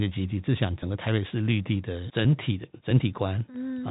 的基地，只想整个台北市绿地的整体的整体观。嗯啊，